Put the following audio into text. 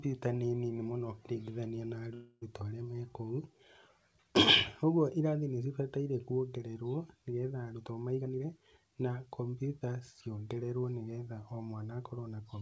kompyuta nĩ nini mũno ũkĩringithania na arutwo arĩa me kou, ũguo irathi nĩ cibataire kuongererwo nĩgetha arutwo maiganĩre, na kompiuta ciongererwo nĩgetha o mwana akorwo na